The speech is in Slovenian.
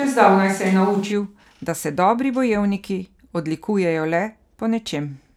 zdavnaj se je naučil, da se dobri bojevniki odlikujejo le po nečem.